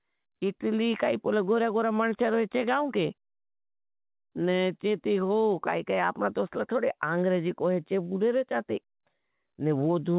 इटली काई पोला गोर्या-गोर्या मनचा रहे चे गाउं के। ने चेति हो, काई काई आपना तोस्ला थोड़े, आंग्रेजी कोहे चेप गुडे रहे चाती। ने वोधुन,